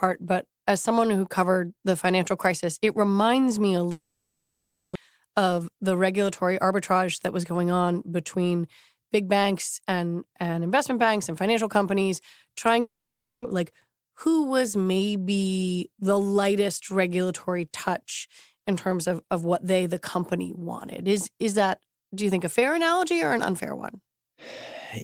part, but as someone who covered the financial crisis, it reminds me a little of the regulatory arbitrage that was going on between big banks and and investment banks and financial companies trying like who was maybe the lightest regulatory touch in terms of, of what they, the company, wanted. Is is that do you think a fair analogy or an unfair one?